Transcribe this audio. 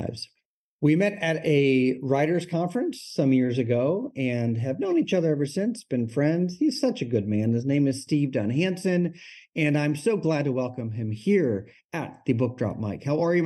lives. We met at a writers conference some years ago and have known each other ever since, been friends. He's such a good man. His name is Steve Dunn and I'm so glad to welcome him here at the Book Drop Mic. How are you,